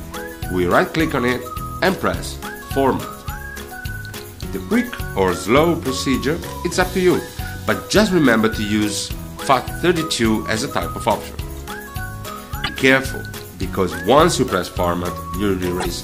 We right click on it and press Format. The quick or slow procedure, it's up to you, but just remember to use FAT32 as a type of option. careful, because once you press format, you'll erase